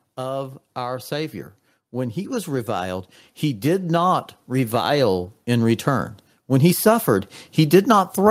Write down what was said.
of our Savior. When he was reviled, he did not revile in return. When he suffered, he did not threaten,